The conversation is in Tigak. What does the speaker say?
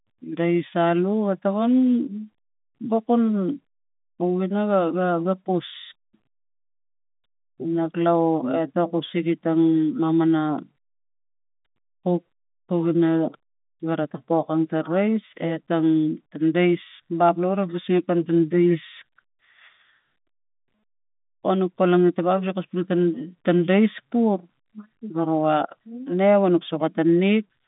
Ga isa alu ga tokon bukun ungina ga; ga pus inak lou etok a sege tang mamana kuk kuk gina gara topokan ta rais etang ta rais baplara ka sigitan tan rais o nuk palanik ta wa nakos takan na rais pu goru wa re wanu soko ta rik